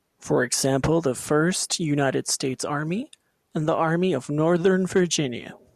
For example, the First United States Army and the Army of Northern Virginia.